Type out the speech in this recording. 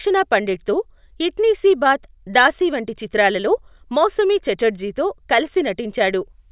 పండిట్తో, ఇట్నీ సీ బాత్, దాసీ వంటి చిత్రాలలో మౌసమీ ఛటర్జీతో కలిసి నటించాడు.